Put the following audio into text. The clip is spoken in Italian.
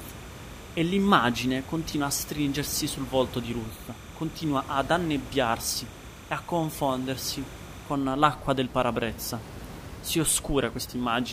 e l'immagine continua a stringersi sul volto di Ruth, continua ad annebbiarsi e a confondersi con l'acqua del parabrezza. Si oscura questa immagine,